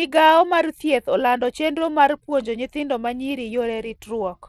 migao mar thieth olando chendro mar puonjo nyithindo manyiri yore ritruok